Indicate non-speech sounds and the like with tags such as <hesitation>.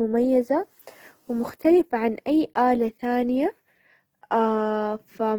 مميزة، ومختلفة عن اي الة ثانية، <hesitation> فمن